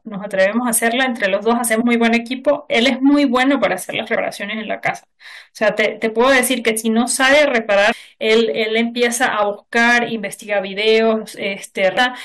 nos atrevemos a hacerla, entre los dos hacemos muy buen equipo, él es muy bueno para hacer las reparaciones en la casa. O sea, te, te puedo decir que si no sabe repararlo, él, él empieza a buscar, investiga videos, este, revisa